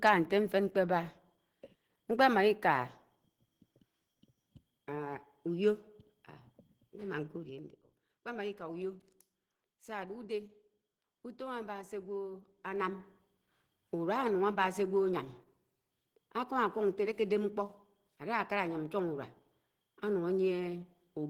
ńtefeṉ ńkèba̱ n̄kpèma iḱa ùyo̱ śa àde̱ ùde̱ ùde̱ ùto̱m àbu s̱e àyam̱ àkamá aḱuk ńtele̱ ákedèp̱ ńkpo̱ àlakàla̱ àyan n̄choṉ ùrua ànun àyie